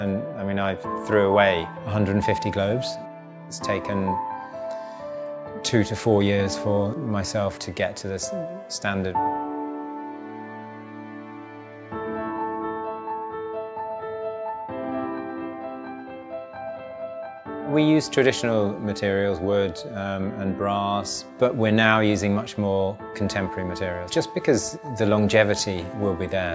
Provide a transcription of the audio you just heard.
And I mean, I threw away 150 globes. It's taken two to four years for myself to get to this standard We use traditional materials, wood um, and brass, but we're now using much more contemporary materials, just because the longevity will be there.